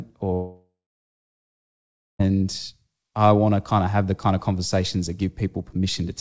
or And I want to kind of have the kind of conversations that give people permission to